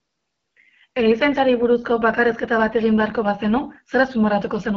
Erizaintzari buruzko bakarrizketa bat egin behar bazenu, zer azpimarratuko